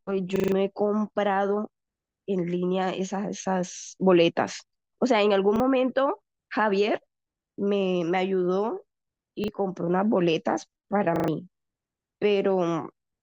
pues yo no he comprado en línea esas, esas boletas. O sea, en algún momento Javier me, me ayudó y compró unas boletas para mí, pero